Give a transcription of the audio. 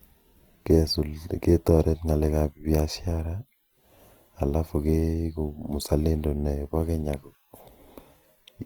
i, ketaret ng'laek ap piashara alafu keeku mzalendo nepo Kenya.